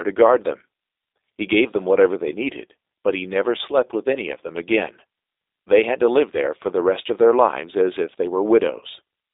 to guard them. He gave them whatever they needed, but he never slept with any of them again. They had to live there for the rest of their lives as if they were widows.